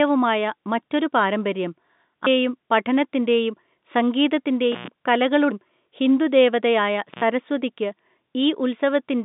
മറ്റൊരു പാരമ്പര്യം, അറിവിൻ്റെയും പഠനത്തിൻ്റെയും സംഗീതത്തിൻ്റെയും കലകളുടെയും ഹിന്ദു ദേവതയായ സരസ്വതിക്ക് ഈ ഉത്സവത്തിൻ്റെ